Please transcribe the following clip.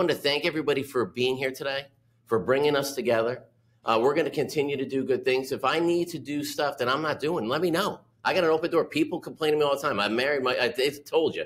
to thank everybody for being here today, for bringing us together. Uh, we're going to continue to do good things. If I need to do stuff that I'm not doing, let me know. I got an open door. People complain to me all the time. I married my, I, I told you,